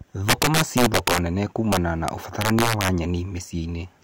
Thũkũma ci thoko nene kuumana na ũbatarania wa nyeni mĩciĩ-inĩ.